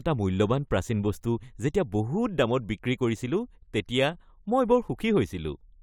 এটা মূল্যৱান প্ৰাচীন বস্তু যেতিয়া বহুত দামত বিক্ৰী কৰিছিলোঁ তেতিয়া মই বৰ সুখী হৈছিলোঁ।